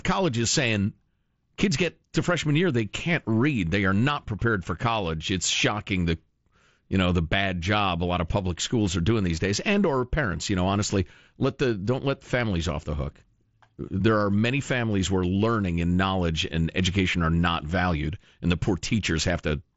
colleges saying kids get to freshman year, they can't read. They are not prepared for college. It's shocking the, you know, the bad job a lot of public schools are doing these days, and or parents. You know, honestly, let the don't let families off the hook. There are many families where learning and knowledge and education are not valued, and the poor teachers have to